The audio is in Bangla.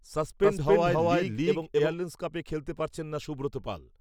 সাসপেণ্ড হওয়ায় লিগ, এবং, এয়ারলাইন্স, কাপে, খেলতে পারছেন না সুব্রত পাল